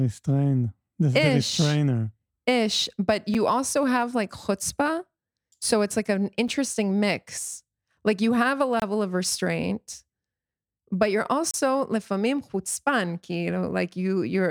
restrain, the, the Ish. restrainer. Ish, but you also have like chutzpah. So it's like an interesting mix. Like you have a level of restraint, but you're also lefamim chutzpan, ki, you know, like you, you're